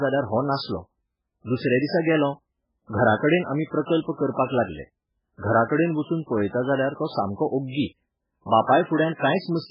जाल्यार हो नासलो. दुसऱ्या दिसा गेलों. घराकडेन आमी प्रकल्प करपाक लागले. घरा कडेन वचून पळयता जाल्यार तो सामको ओग्गी. बापाय फुड्यान कांयच मस्ती